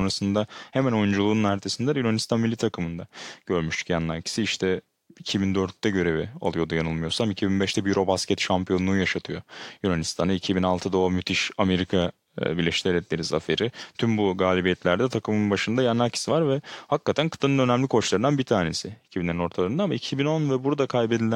sonrasında hemen oyunculuğun ertesinde Yunanistan milli takımında görmüştük Yanakis'i. İşte 2004'te görevi alıyordu yanılmıyorsam. 2005'te bir Eurobasket şampiyonluğu yaşatıyor Yunanistan'a. 2006'da o müthiş Amerika e, Birleşik Devletleri zaferi. Tüm bu galibiyetlerde takımın başında Yanakis var ve hakikaten kıtanın önemli koçlarından bir tanesi 2000'lerin ortalarında ama 2010 ve burada kaybedilen